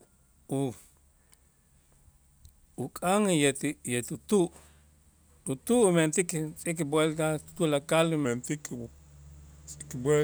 u- ukan ye ti tutu utu mentik vuelta tulakal mentik vuelta